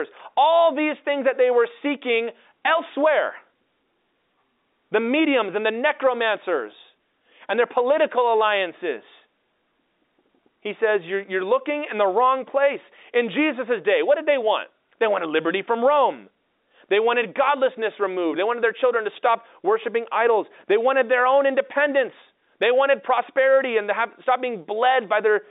all these things that they were seeking elsewhere. The mediums and the necromancers and their political alliances. He says, you're, you're looking in the wrong place. In Jesus' day, what did they want? They wanted liberty from Rome. They wanted godlessness removed. They wanted their children to stop worshiping idols. They wanted their own independence. They wanted prosperity and to have, stop being bled by their,